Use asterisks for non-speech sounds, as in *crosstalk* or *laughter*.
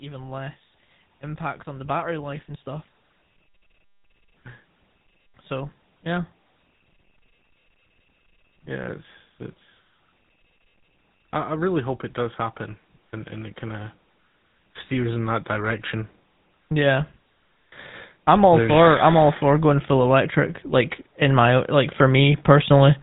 even less impact on the battery life and stuff. *laughs* So yeah. Yeah, it's it's. I, I really hope it does happen, and and it kind of steers in that direction. Yeah. I'm all There's... for I'm all for going full electric, like in my like for me personally,